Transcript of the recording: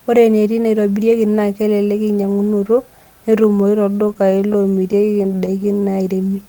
Ore eneti naaitobirieki naa kelelek enkinyiang'unoto netumoyu tooldukai loomirieki ndaikin nairemi.